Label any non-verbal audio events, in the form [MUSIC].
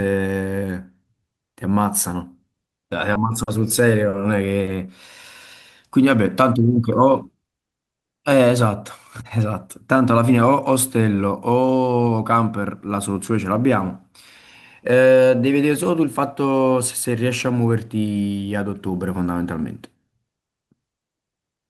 ristorante ti ammazzano, Eh, ti Dai. ammazzano sul serio, non è che... Quindi vabbè, tanto comunque o... Eh, esatto, [LAUGHS] esatto, tanto alla fine o ostello o camper la soluzione ce l'abbiamo. Eh, devi vedere solo tu il fatto se, se riesci a muoverti ad ottobre fondamentalmente.